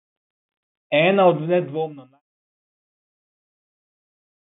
Ena od nedvomno najnenavadnejših metod.